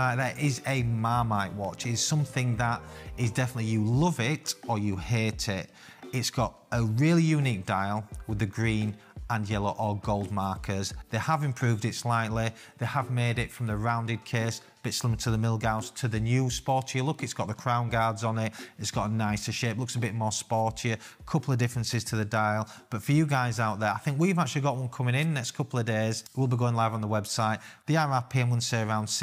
guys that is a Marmite watch. It is something that is definitely, you love it or you hate it. It's got a really unique dial with the green and yellow or gold markers. They have improved it slightly. They have made it from the rounded case, a bit slimmer to the Milgauss, to the new sportier look. It's got the crown guards on it. It's got a nicer shape, looks a bit more sportier. Couple of differences to the dial. But for you guys out there, I think we've actually got one coming in next couple of days. We'll be going live on the website. The RRP, I'm going to say around